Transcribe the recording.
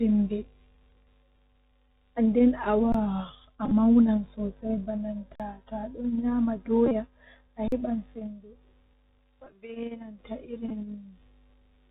jahangal mi tokka yahugo wurooj feeer-feere mi fotta be